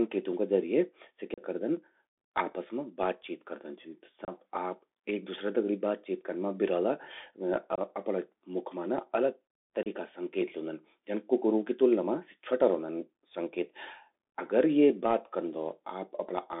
संकेतों का जरिए सि करदन, आपस मां बातचीत करदन छिन। एक दूसरा दगड़ि बात कन मां बिरला अपणा मुख मां एक अलग तरीका का संकेत ल्यूंदन। जन कुकरों की तुलना मां सि छ्वटा रौंदन संकेत। अगर ये बात कन दो आप अपणा